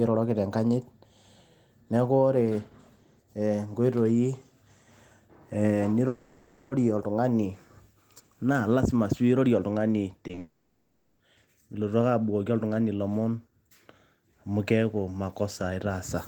peekiroroki tenkanyit neeku ore eh, inkoitoi eh tenirorie oltung'ani naa lazima sii pirorie oltung'ani teng'eno milotu ake abukoki oltung'ani ilomon amu keeku makosa